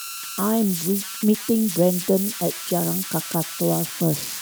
I am meeting Brendon at Jalan Kakatua first